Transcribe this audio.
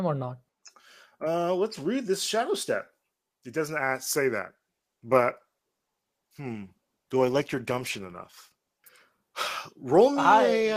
or not? Uh, let's read this shadow step. It doesn't ask, say that, but hmm, do I like your gumption enough? Roll me I, a.